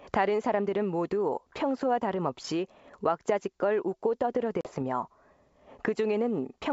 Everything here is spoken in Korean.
다른 사람들은 모두 평소와 다름없이 왁자지껄 웃고 떠들어댔으며 그 중에는